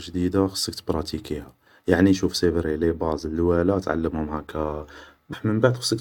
جديدة خصك تبراتيكيها يعني شوف سي فري لي باز اللوالا تتعلمهم هاكا بصح من بعد خصك